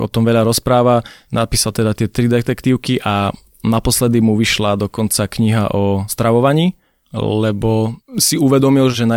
o tom veľa rozpráva. Napísal teda tie tri detektívky a naposledy mu vyšla dokonca kniha o stravovaní, lebo si uvedomil, že na